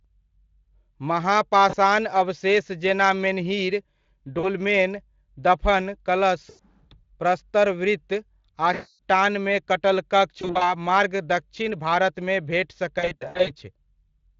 महापाषाण अवशेष जेना menhir, dolmen, दफन कलश, प्रस्तर वृत्त आ चट्टानमे कटल कक्ष वा मार्ग दक्षिण भारतमे भेट सकैत अछि।